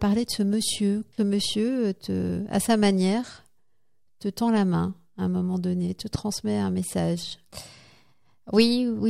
parlé de ce monsieur. Ce monsieur, euh, te, à sa manière, te tend la main à un moment donné, te transmet un message. Oui, oui,